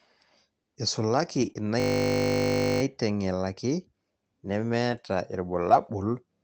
Isulaki inaiteng'elaki(nemeeta irbulabol)mme